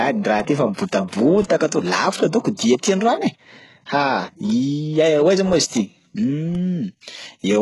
zany raha ty fa mibotabotaka to lavitra donko dia ty androany ai. Ha! aiza ho aiza ma izy ty? Um, eoa